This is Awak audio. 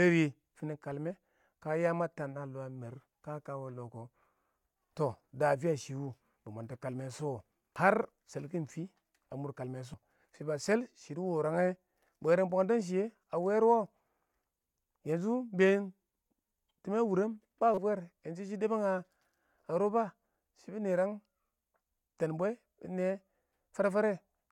mɛrɪ finin kalmɛ kə yam a tam na yam longɪm kə iɪng mar kə taba wɪɪn yam longɪm kʊ tɔ da a fɪya shɪ wʊ bɪ mangtɔ kalmɛ sha wo shalikin fɪlɪ ba mʊr kalmɛ shʊ fɪ ba shal shɪ dɪ wurangnge bwangten shɪya a weer iɪng beeen tima a wuram ba weer shɪ dabang a ribba bɪ nerang tan bwa farfara